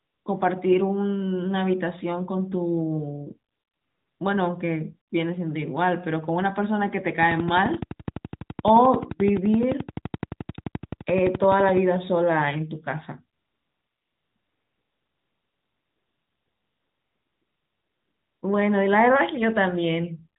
Compartir un- una habitación con tu, bueno, aunque viene siendo igual, pero con una persona que te cae mal o vivir eh, toda la vida sola en tu casa. Bueno, y la verdad es que yo también,